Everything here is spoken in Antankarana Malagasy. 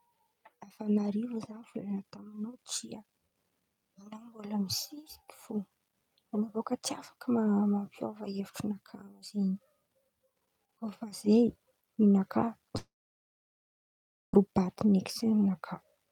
afa an̈arivo za mivolan̈a tamin̈ao tsia en̈ao mbala misisiky fo, an̈ao baka tsy afaka mampiova hevitry nakà amizen̈y koa fa Zay ninakà robatin̈y eky sain̈inaka.